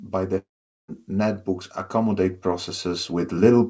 By definition netbooks accommodate processors with little